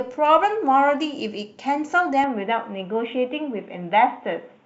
problem morally if it cancelled them without negotiating with investors